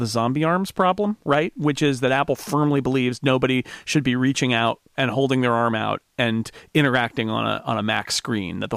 the zombie arms problem, right? Which is that Apple firmly believes nobody should be reaching out and holding their arm out and interacting on a on a Mac screen. That the